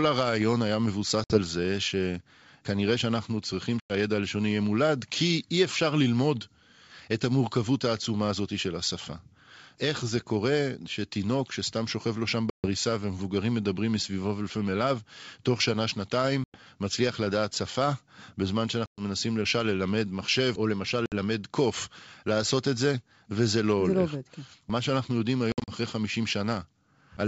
הרעיון היה מבוסס על זה שכנראה שאנחנו צריכים שהידע הלשוני יהיה מולד, כי אי אפשר ללמוד את המורכבות העצומה הזאת של השפה. איך זה קורה שתינוק שסתם שוכב לו שם בעריסה ומבוגרים מדברים מסביבו ולפעמים אליו, תוך שנה-שנתיים מצליח לדעת שפה, בזמן שאנחנו מנסים למשל ללמד מחשב, או למשל ללמד קוף, לעשות את זה, וזה לא זה לא הולך. לא עובד, כן. מה שאנחנו יודעים היום אחרי 50 שנה, על